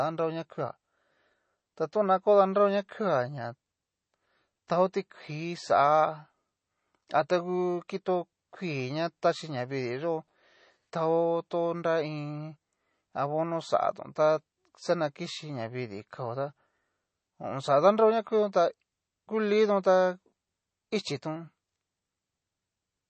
danrao na kuia, ta to na ko danrao na kuia ña tao tikuii xá tatangu kitó kuii na taxi navidii yó tao to nra iin abono xatón ta xaña kichí navidii kao tá ho o on. xa danrao ña kutón ta ku litón tá ichitón.